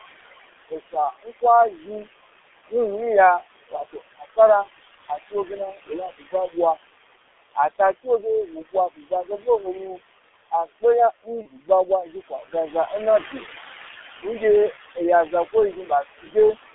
n sa n kwa zhnin wnu wnu yiya, wato hasara, ha chi wogena wola bwugba ɓwa, ata chiwoge wo ɓwa bwugba ge ɓohonu, akpe nya n bwugba ɓwa zhni kwa gaza h habye, ngye oya zakwoi zhni ɓachige,